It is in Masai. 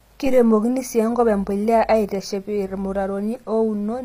kiremokini sii enkop embuliya aiteshep irmutaroni ouno